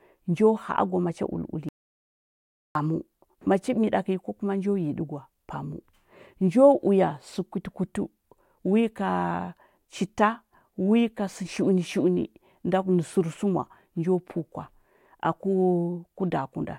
njo haagwa macha ulə-ulə paməu macha midakənyii kwa kima njo yidəgwa paməu njo uya sə kvir kwitəu wi ka chita wikasə shilini shi’uni nda sər səma njo pəu kwa aku kidaku nda